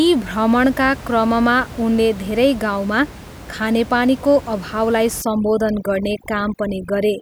भ्रमणका क्रममा उनले धेरै गाउँमा खानेपानीको अभावलाई सम्बोधन गर्ने काम पनि गरे।